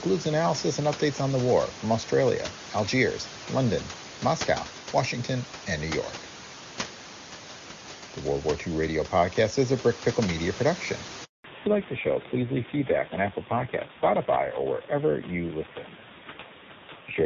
includes analysis and updates on the war from Australia, Algiers, London, Moscow, Washington, and New York. The World War II Radio Podcast is a Brick Pickle Media production. If you like the show, please leave feedback on Apple Podcasts, Spotify, or wherever you listen. Be sure